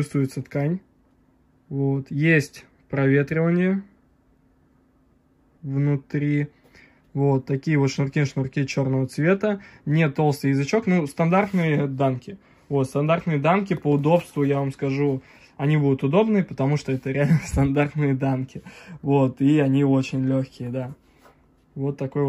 чувствуется ткань. Вот, есть проветривание внутри. Вот такие вот шнурки-шнурки черного цвета. Не толстый язычок, ну стандартные дамки. Вот, стандартные дамки по удобству, я вам скажу, они будут удобные, потому что это реально стандартные дамки. Вот, и они очень легкие, да. Вот такой